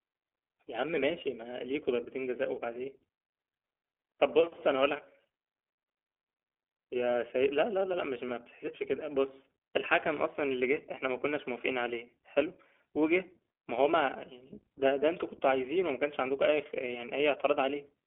يا عم ماشي ما ليكو ضربتين جزاء وبعد ايه طب بص انا اقول لك يا سيد لا لا لا لا مش ما بتحسبش كده بص الحكم اصلا اللي جه احنا ما كناش موافقين عليه حلو وجه ما هو ما يعني ده ده انتوا كنتوا عايزينه وما كانش عندكم اي خ- يعني اي اعتراض عليه